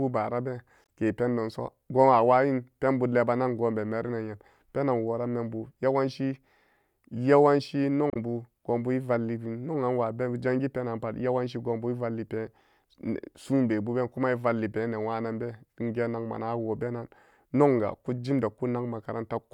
bara been ke pendonso goon awayin penba leban goonbe merin nan nyam penan enworan memba yewanci, yewanci nongbu goonbu evalli bum nong'an wa beban jangi penanga pat yewanci goonbu evalli soon bebu been kuma evalli peen ne nwa nun been dim geen nangma nan awobe nan nonga ku jim de kunag makaranta ko